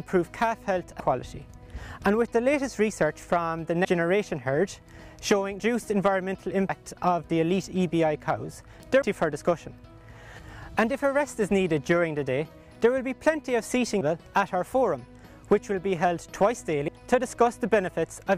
improve calf health quality. And with the latest research from the next generation herd showing reduced environmental impact of the elite EBI cows, there plenty for discussion. And if a rest is needed during the day, there will be plenty of seating available at our forum, which will be held twice daily to discuss the benefits of